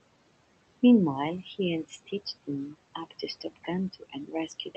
Meanwhile, he and Stitch team up to stop Gantu and rescue